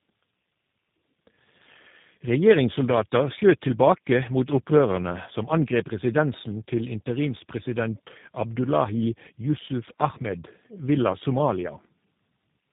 Regjeringssoldater skjøt tilbake mot opprørerne som angrep residensen til interimspresident Abdullahi Yusuf Ahmed, Villa Somalia.